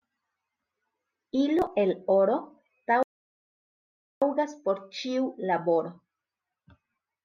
Ilo el oro taŭgas por ĉiu laboro.